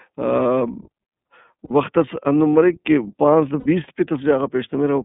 آ- وخت ئس ہندن مریک کہ پانزدہ بیست پِت اسہ جاغا پیش تمرہ اوکا